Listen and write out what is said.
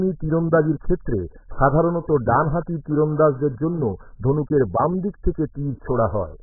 তীরন্দাজির ক্ষেত্রে সাধারণত ডান হাতি তীরন্দাজদের জন্য ধনুকের বাম দিক থেকে তীর ছোঁড়া হয়।